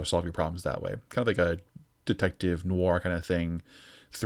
solve your problems that way. Kind of like a detective noir kind of thing,